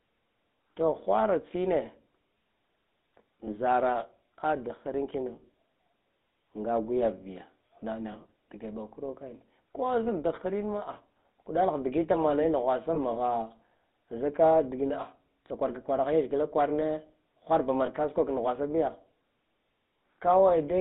to hwara tsine zara adahrin kino nga gwiyav biya mana dige ɓakuro ka ko zik dahdin ma kuɗalaha digite ma nayi nuhwasan mha zika dagna tsa kwargakwarahe leshgla kwara ne hwarba man kasaka nuhwa ba biya kawai da